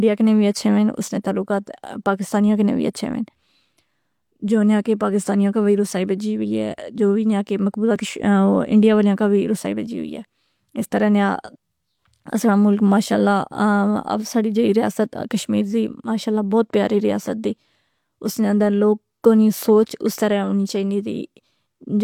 کنے وی اچھے وین، اس نے تعلقات پاکستانیاں کنے وی اچھے وین۔ جو اہنیا کے پاکستانیاں کا ویرو سائیب جیوئی ہے، جو وی اہنیا کے مقبولہ انڈیا کا ویرو سائیب جیوئی ہے۔ اس طرح نیا اسا ڑا ملک ماشاءاللہ اب ساڑی جئ ریاست کشمیر زی ماشاءاللہ بہت پیاری ریاست دی، اس نے اندر لوگاں نی سوچ اس طرح ہونی چائنینی دی،